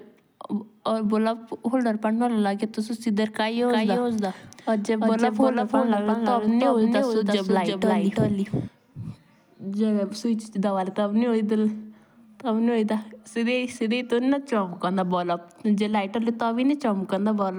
होन।